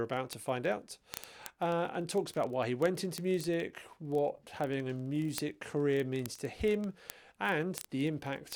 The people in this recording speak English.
about to find out, uh, and talks about why he went into music, what having a music career means to him, and the impact